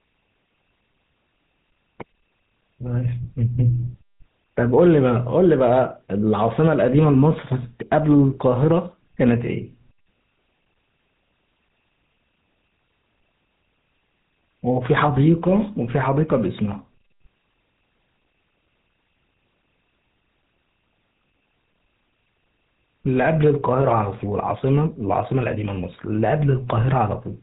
طب قول لي بقى قول لي بقى العاصمة القديمة لمصر قبل القاهرة كانت إيه؟ وفي حديقة وفي حديقة باسمها اللي قبل القاهرة على طول العاصمة العاصمة القديمة لمصر اللي قبل القاهرة على طول